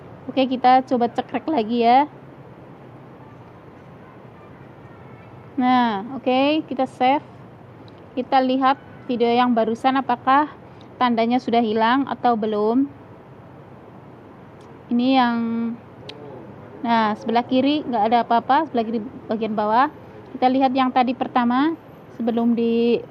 Oke, okay, kita coba cekrek lagi ya. Nah, oke, okay, kita save. Kita lihat video yang barusan apakah tandanya sudah hilang atau belum. Ini yang Nah, sebelah kiri nggak ada apa-apa, sebelah kiri bagian bawah. Kita lihat yang tadi pertama sebelum